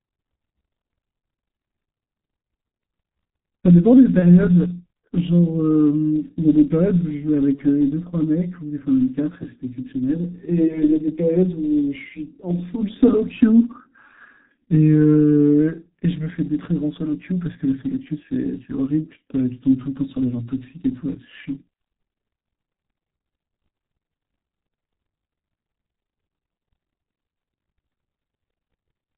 Ça dépend des périodes. Genre, euh, il y a des périodes où je jouais avec euh, deux trois mecs, ou des fois même 4 et c'était exceptionnel. Et des périodes où je suis en full solo queue, Et, euh, et je me fais détruire en solo queue parce que la solo queue, c'est c'est horrible. Tu, te- tu tombes tout le temps sur les gens toxiques et tout, là, c'est chiant.